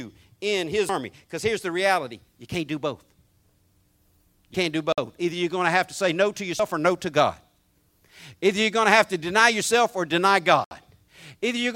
in his army. Because here's the reality you can't do both. You can't do both. Either you're going to have to say no to yourself or no to God. Either you're going to have to deny yourself or deny God. Either you're